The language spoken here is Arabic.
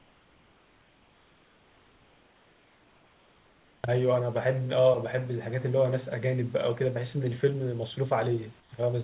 ايوه انا بحب اه بحب الحاجات اللي هو ناس اجانب بقى وكده بحس ان الفيلم مصروف عليه انت فاهم